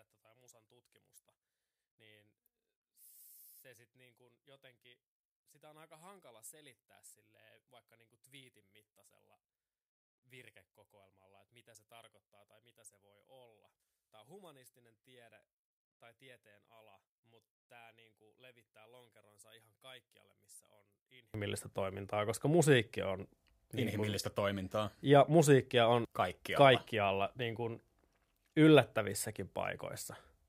tai musan tutkimusta, niin se sitten niin kuin jotenkin, sitä on aika hankala selittää sille vaikka niin kuin twiitin mittaisella virkekokoelmalla, että mitä se tarkoittaa tai mitä se voi olla. Tämä on humanistinen tiede tai tieteen ala, mutta tämä niin kuin levittää lonkeronsa ihan kaikkialle, missä on inhimillistä toimintaa, koska musiikki on... Niin inhimillistä kuin, toimintaa. Ja musiikkia on kaikkialla, kaikkialla niin kuin yllättävissäkin paikoissa